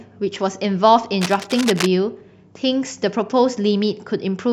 which was involved in drafting the bill thinks the proposed limit could improved